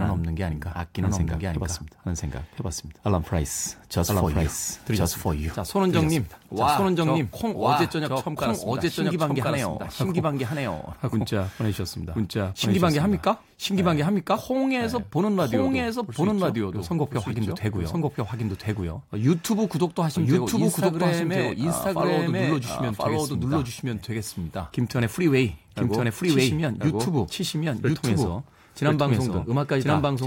음, 악기는 없는 게 아닌가 하는 생각 해봤습니다. 알람 프라이스, Just For You 들으셨습니다. 자, 손은정님, 와, 저 콩 어제 저녁 처음 깔았습니다. 신기반기 하네요. 라고 문자 보내주셨습니다. 신기반기 합니까? 네, 콩에서 보는 라디오도 볼 수 있죠. 그리고 선곡표 확인도 되고요. 어, 유튜브 구독도 하시면 되고 인스타그램에 아, 팔로우도 눌러주시면 되겠습니다. 김태환의 프리웨이라고 치시면 유튜브를 통해서 지난 방송들